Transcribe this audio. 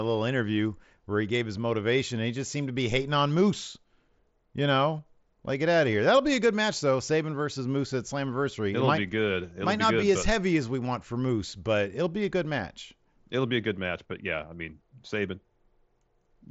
little interview where he gave his motivation, and he just seemed to be hating on Moose. You know, like get out of here. That'll be a good match though. Sabin versus Moose at Slammiversary. It'll it might, be good. it might be not good, be as heavy as we want for Moose, but it'll be a good match. It'll be a good match, but yeah, I mean Sabin